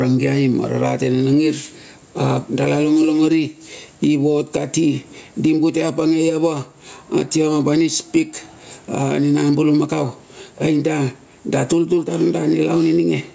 varagiai ma rarate nina ngir, ap dala longo longori ivot kati di bute a pangei ava? Atia ma banis pik ani na bulumakau ai da, da tul tul tar anunda nilaun ininge